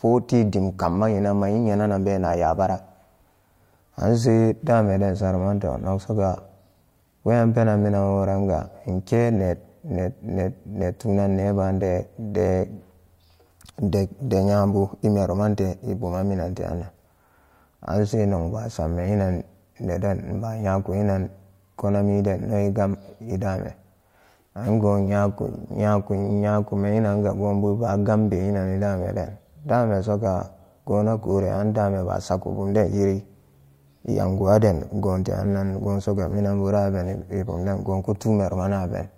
napoti dimkamma inan ma'in nyenan an benan na nyabara an sai damenden suruman to nogsoga wean penan minanworanga inkenet-ne-ne tunan nebade-de-de-denyabu e meru mante buman minan te'an ansai nog basamme inan nede inbunyaku inan konamiden egam edame ango nyaku nyaku-nyakume inananga gobuba gambe inani dameden dame soga gona gore andame basaka bumden nyin e anguwaden goteganni go sogu minan bubabeni bumden gokutun merumananben